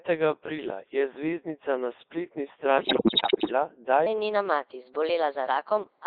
Devetega aprila je zvezdnica na spletni strani objavila, da je njena mati zbolela za rakom,